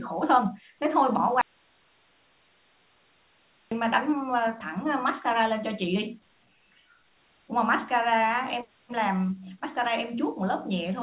khổ thân thế thôi bỏ qua em à, đánh ờ, thẳng à, mascara lên cho chị đi mà mascara á, em làm mascara em chuốt một lớp nhẹ thôi